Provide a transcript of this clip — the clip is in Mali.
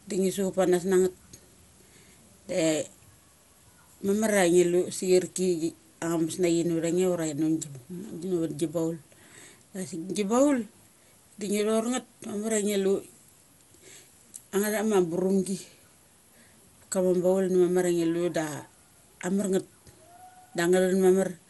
dangi suchup pa nas na ngeth. De mamar ngi lu sichirki chi ang nga bes na chi na vtha nge ura na vat gi baul. Gi baul. da ngi thor nget mamaria ngi lu anga tha burumgi. Kama baul asik gi baul ang nga tha ma burunigi. Kama baul da mamara ngi lu da am marngeth da ang ngathan mamar.